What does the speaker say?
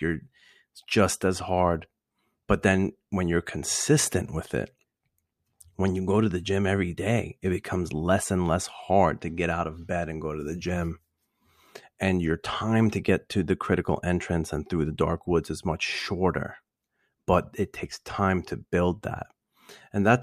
you're it's just as hard. But then when you're consistent with it, when you go to the gym every day, it becomes less and less hard to get out of bed and go to the gym and your time to get to the critical entrance and through the dark woods is much shorter but it takes time to build that and that's